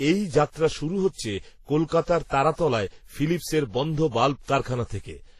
এই যাত্রা শুরু হচ্ছে, কলকাতার তারাতলায়, ফিলিপসের বন্ধ বাল্ব কারখানা থেকে